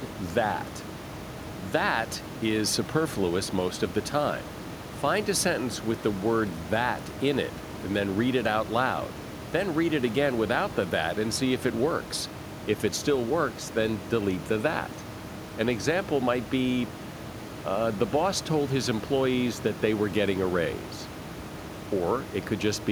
that. That is superfluous most of the time. Find a sentence with the word that in it and then read it out loud. Then read it again without the that and see if it works. If it still works, then delete the that. An example might be uh, the boss told his employees that they were getting a raise. Or it could just